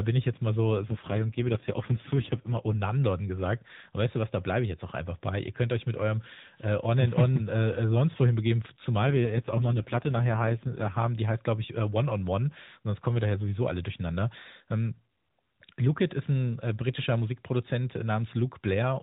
bin ich jetzt mal so, so frei und gebe das hier offen zu. Ich habe immer Onandron gesagt. Aber weißt du was, da bleibe ich jetzt auch einfach bei. Ihr könnt euch mit eurem äh, On and On äh, sonst wohin begeben, zumal wir jetzt auch noch eine Platte nachher heißen, äh, haben, die heißt, glaube ich, äh, One on One. Sonst kommen wir daher sowieso alle durcheinander. Ähm, Lukid ist ein äh, britischer Musikproduzent namens Luke Blair